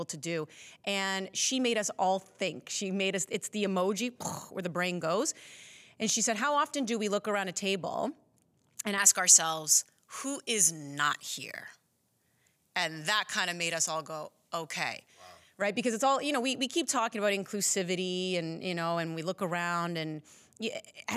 to do. And she made us all think. She made us. It's the emoji where the brain goes. And she said, "How often do we look around a table and ask ourselves who is not here?" And that kind of made us all go, "Okay." Wow right? Because it's all, you know, we, we keep talking about inclusivity and, you know, and we look around and I